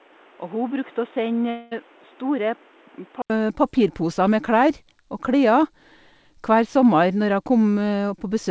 Og hun brukte å sende store pa papirposer med klær og klær hver sommer når hun kom å på besøk